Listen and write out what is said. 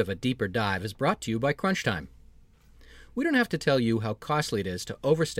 of A Deeper Dive is brought to you by Crunchtime. We don't have to tell you how costly it is to overstaff